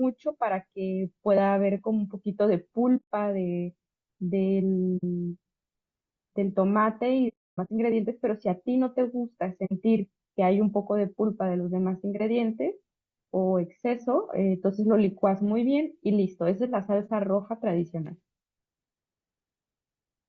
mucho, para que pueda haber como un poquito de pulpa de, del, del tomate y de los demás ingredientes, pero si a ti no te gusta sentir que hay un poco de pulpa de los demás ingredientes o exceso, eh, entonces lo licuas muy bien y listo. Esa es la salsa roja tradicional.